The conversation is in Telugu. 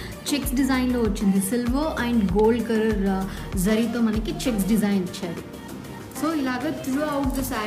చెక్స్ డిజైన్లో వచ్చింది సిల్వర్ అండ్ గోల్డ్ కలర్ జరీతో మనకి చెక్స్ డిజైన్ ఇచ్చారు సో ఇలాగ త్రూ అవుట్ ద శారీ